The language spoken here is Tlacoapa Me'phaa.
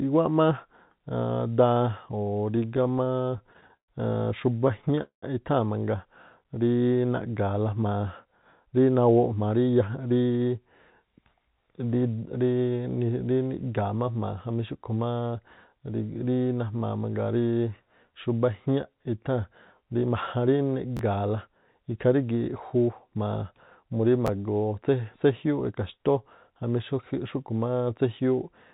i̱ꞌwáꞌ má aan daan o̱ rígá máá xúbá jñáꞌ itháa̱n mangaa rí naꞌga̱a̱la jma̱a rí nawooꞌ jma̱a rí yaja rí niga̱a̱ má jma̱a jamí xúkhu̱ máá rí najmaa mangaa ríí xúbá éjñá itháa̱n, rí majan rí niꞌga̱a̱la ikhaa rígi̱ juu jma̱a murí ma̱goo tsé- tséjiúú- eka̱ xtóó jamí xúꞌkhu̱ má tséjiuuꞌ